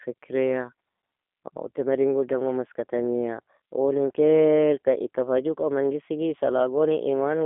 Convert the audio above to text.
fekkireya, temerin gu dan gon maska tagneya. Awolin kailka ika fa ju kan ming isigji, salaa goni, iman un